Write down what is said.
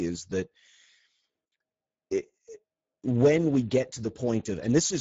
is that when we get to the point of, and this is